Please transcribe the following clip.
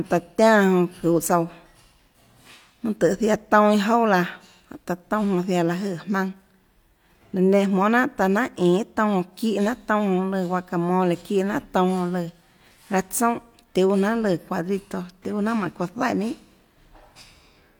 taã tiánã jonã çuhå tsouã tøhê ziaã tounâ iâ jouà laã jánhå taã tounâ jonã ziaã láhå jøè jmaønâ laã nenã jmónâ jnanhà taã jnanhà inå tounâ jonã çíhå jnahà tounâ jonã lùã guacamole çíhã jnanhà tounâ jonã lùã raã tsoúnhà tiúâ jnanhà lùã cuadrito tiúâ jnanhà jmánhåçounã zaíhà minhà